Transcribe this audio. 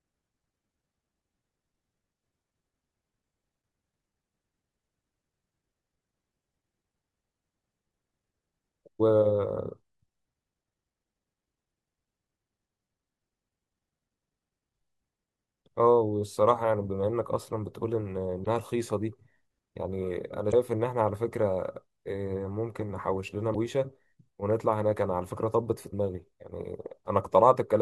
و اه والصراحه يعني بما انك اصلا بتقول ان انها انها رخيصه دي يعني انا شايف ان احنا على فكرة إيه، ممكن نحوش لنا تحويشة ونطلع هناك انا على فكرة طبت في دماغي يعني انا اقتنعت